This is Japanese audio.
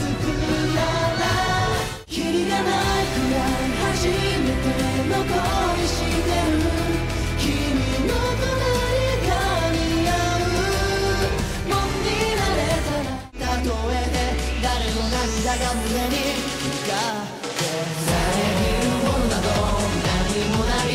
が胸に向かって遮るものなど何もない